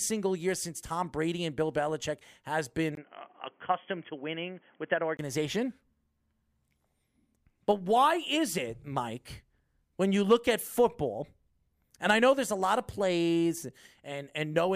single year since Tom Brady and Bill Belichick has been uh, accustomed to winning with that organization. But why is it, Mike, when you look at football, and I know there's a lot of plays and and